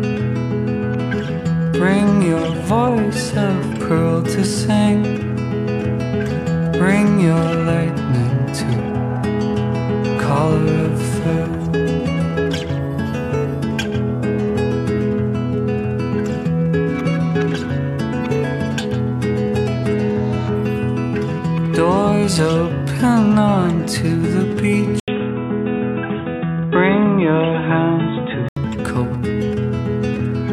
Bring your voice of pearl to sing. Bring your lightning to collar of fur. doors open onto the beach. Bring your hands to the coat.